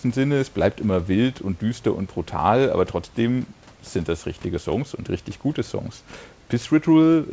Sinne. Es bleibt immer wild und düster und brutal, aber trotzdem sind das richtige Songs und richtig gute Songs. Piss Ritual